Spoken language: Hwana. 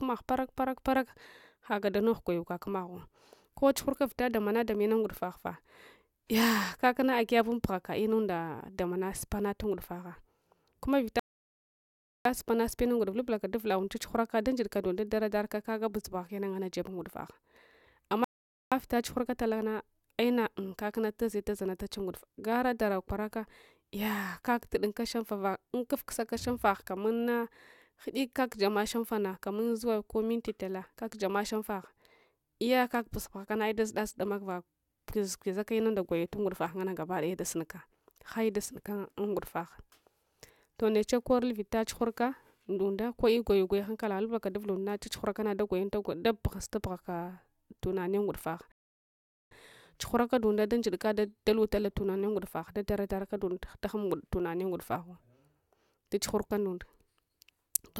kumagh parak parak parakhala danogh gwayuks liumeghuwsko chughurka vita damenadams lngungudu faghfah yaah kakna agiyqbunbugnals inunde damans supanql bungudufaghs kuma vila supsnasupil nungudufe lublaks duvula undachachughurals nda njidls dadars darka laga badzulss lnana ngannadun ngudufaghs amms vlta chugh uraks talans enina unkaknstazets zanatach ungudur gara dara kwarakaahh kak tudunkas shamfah vaunls uskufaks shamraghi lamanna ghu’ikkaks jama shamfahna kaman zuwa kowinti vita kakjama shanfagh lyah kak busbughalsana dazuda zudam ak vaguz guzalo inunda gwayuta ungudufagh nganna gabadaya dasunke ghai dasunka ghai dasunke udufagh toh’ neche konl vila chughurka naunda kog wayu gways hankalagh lublalcsduvuls undune chaghughurakana dabuglsl sbughela tunani ungudu pagh chughurlsan dundeidks dalulala lunsni ungudufagh dadana darkandunda daghumabu tunani unguduf aghuws dechughurka dundo